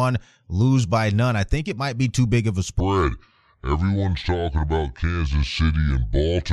lose by none. I think it might be too big of a spread. Everyone's talking about Kansas City and Baltimore.